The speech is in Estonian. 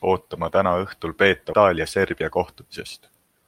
ootama täna õhtul peetavast Itaalia-Serbia kohtumisest.